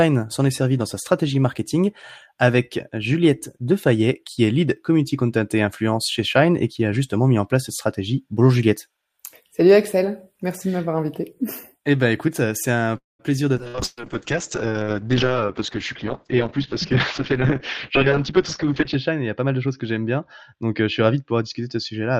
Shine s'en est servi dans sa stratégie marketing avec Juliette Defayet, qui est lead community content et influence chez Shine et qui a justement mis en place cette stratégie. Bonjour Juliette. Salut Axel, merci de m'avoir invité. Eh ben écoute, c'est un plaisir de t'avoir sur le podcast. Euh, déjà euh, parce que je suis client et en plus parce que ça fait, je regarde un petit peu tout ce que vous faites chez Shine et il y a pas mal de choses que j'aime bien. Donc euh, je suis ravi de pouvoir discuter de ce sujet-là